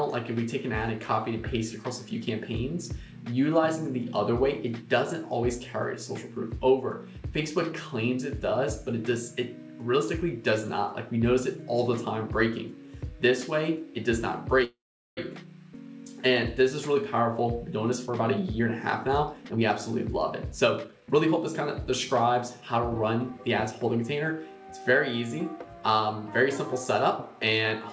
like if we take an ad and copy and paste it across a few campaigns, utilizing the other way, it doesn't always carry social proof over. Facebook claims it does, but it does it realistically does not. Like we notice it all the time breaking. This way, it does not break. And this is really powerful. we have been doing this for about a year and a half now, and we absolutely love it. So Really hope this kind of describes how to run the ads holding container. It's very easy, um, very simple setup, and